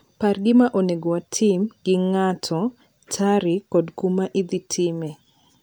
Par gima onego watim gi nga'ato, tarik kod kuma idh time